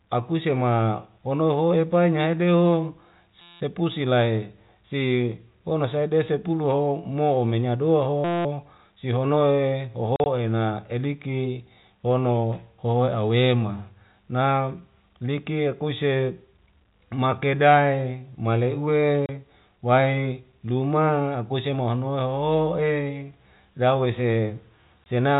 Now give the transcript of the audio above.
Akuse ma honohoe'e pai nyai hedeho sepu silai si hono sae'desa pulu hoho' mo'o meyadua ho sihonoe hoho'ena eliki hono hohoe awema na liki kuise makedai male uwe wai luma akuse mohan moha ho'e dawese sena